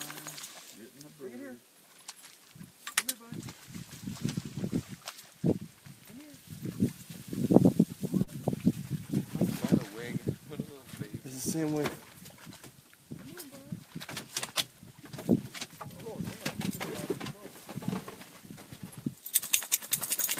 time, getting the bird. same way.